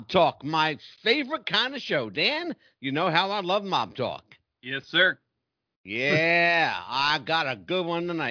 Talk, my favorite kind of show. Dan, you know how I love Mob Talk. Yes, sir. Yeah, I got a good one tonight.